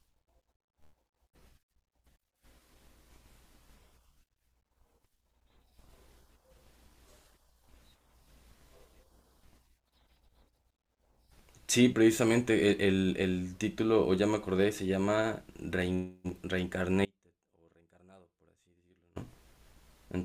Sí, precisamente el, el- el título, o ya me acordé, se llama Rein- Reincarnated ¿no?